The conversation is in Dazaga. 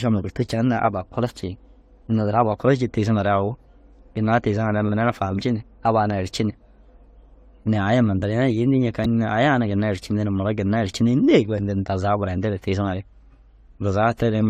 šaima gurti cen ni abbaa kulo cii. Naazire hee abbaa kulo cii tiisiŋare au ginna tiisiŋare mire na faamci ni abbaa na erci ni ini aya ma nta ru ina ara yêentii ncikaa înne? Ayaa na ginna ercindi ni mura ginna ercindi nêe goyindu ni dazaga burayindigire tiisiŋare dazagaa tee re